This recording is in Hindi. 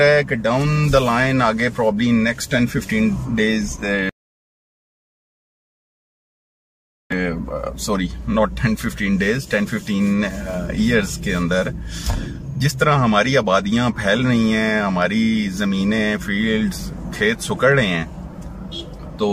रहा है कि डाउन द लाइन आगे probably next ten fifteen days sorry not ten fifteen days ten fifteen years के अंदर जिस तरह हमारी आबादियां फैल रही हैं हमारी ज़मीनें फील्ड्स खेत सुखड़ रहे हैं तो